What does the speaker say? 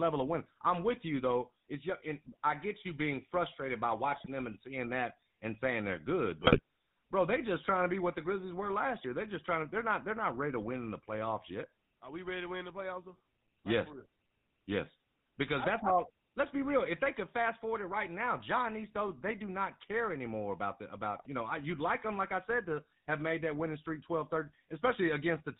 level of win. I'm with you though. It's just, and I get you being frustrated by watching them and seeing that and saying they're good, but bro, they just trying to be what the Grizzlies were last year. They're just trying to. They're not. They're not ready to win in the playoffs yet. Are we ready to win the playoffs though? yes. Yes. Because that's how let's be real. If they could fast forward it right now, John Easto, they do not care anymore about the about, you know, I, you'd like them, like I said, to have made that winning streak 12 30, especially against the